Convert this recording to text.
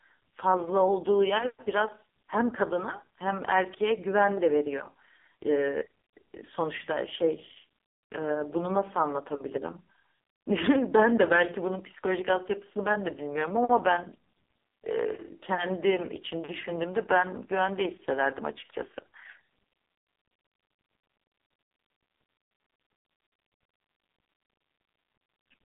fazla olduğu yer biraz hem kadına hem erkeğe güven de veriyor. Ee, sonuçta şey e, bunu nasıl anlatabilirim? Ben de belki bunun psikolojik altyapısını ben de bilmiyorum ama ben e, kendim için düşündüğümde ben güvende hissederdim açıkçası.